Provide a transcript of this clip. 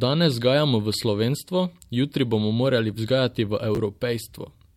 Danes vzgajamo v slovenstvo, jutri bomo morali vzgajati v evropejstvo.